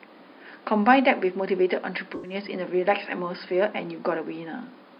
combine that with motivated entrepreneurs in a relaxed atmosphere and you got a winner